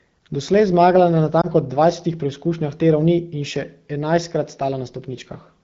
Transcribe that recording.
Doslej je zmagala na natanko dvajsetih preizkušnjah te ravni in še enajstkrat stala na stopničkah.